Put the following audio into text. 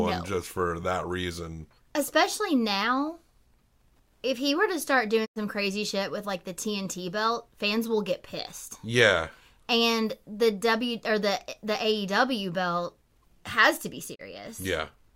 No. just for that reason. Especially now, if he were to start doing some crazy shit with like the TNT belt, fans will get pissed. Yeah, And the W or the the AEW belt has to be serious. yeah.